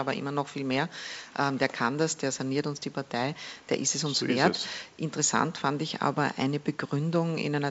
aber immer noch viel mehr. Ähm, der kann das, der saniert uns die Partei, der ist es uns so wert. Es. Interessant fand ich aber eine Begründung in einer